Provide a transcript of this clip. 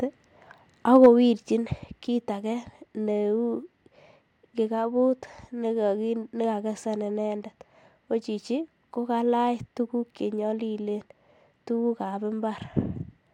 ak kowirchin kiit akee neuu kikabut nekakesen inendet, ko chichii ko kalach tukuk chenyolilen tukukab imbar.